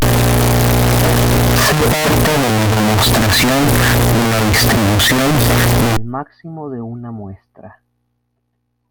Se parte de la demostración de la distribución del máximo de una muestra.